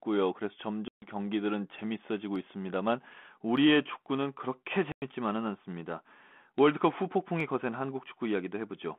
있고요. 그래서 점점 경기들은 재밌어지고 있습니다만 우리의 축구는 그렇게 재밌지만은 않습니다. 월드컵 후폭풍이 거센 한국 축구 이야기도 해보죠.